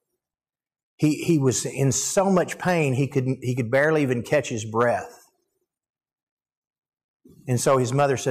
He, he was in so much pain, he could, he could barely even catch his breath. And so his mother